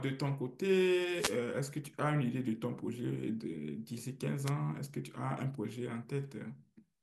de ton côté, euh, est-ce que tu as une idée de ton projet de- d'ici quinze ans? Est-ce que tu as un projet en tête?